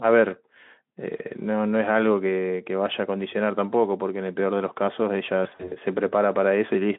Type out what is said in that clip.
A ver. eh, no, no es algo que, que vaya a condicionar tampoco, porque en el peor de los casos ella se, se prepara para eso y listo,